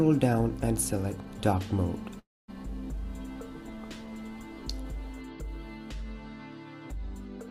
down and select dark mode.